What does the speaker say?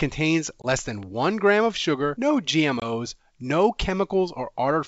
contains less than one gram of sugar, no GMOs no chemicals or